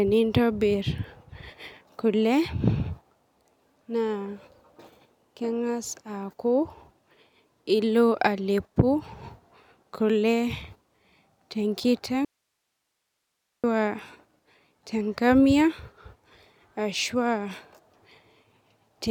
tenintobir kule na kengas aaku ilo alepu kule tenkiteng a tenkamia ashu a